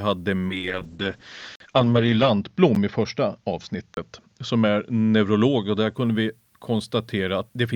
hade med Ann-Marie Lantblom i första avsnittet som är neurolog och där kunde vi konstatera att det